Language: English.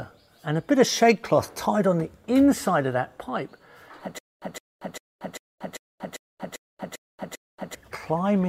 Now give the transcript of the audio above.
and a bit of shade cloth tied on the inside of that pipe, that just climb